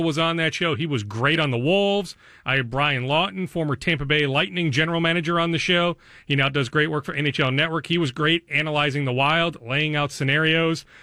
was on that show. He was great on the Wolves. I had Brian Lawton, former Tampa Bay Lightning general manager, on the show. He now does great work for NHL Network. He was great analyzing the wild, laying out scenarios